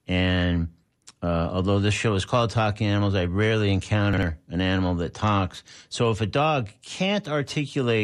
And uh, although this show is called Talking Animals, I rarely encounter an animal that talks. So if a dog can't articulate